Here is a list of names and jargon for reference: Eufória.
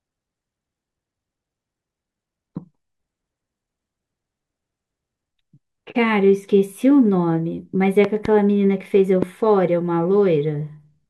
Cara, eu esqueci o nome, mas é com aquela menina que fez Eufória, uma loira.